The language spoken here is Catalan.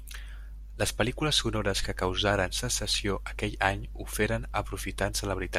Les pel·lícules sonores que causaren sensació aquell any ho feren aprofitant celebritats